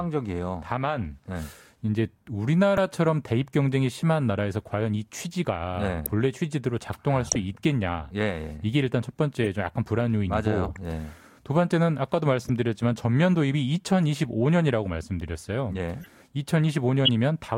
이상적이에요. 다만 이제 우리나라처럼 대입 경쟁이 심한 나라에서 과연 이 취지가 네. 본래 취지대로 작동할 수 있겠냐. 예, 예. 이게 일단 첫 번째 좀 약간 불안 요인이고. 예. 두 번째는 아까도 말씀드렸지만 전면 도입이 2025년이라고 말씀드렸어요. 2025년이면 예. 다음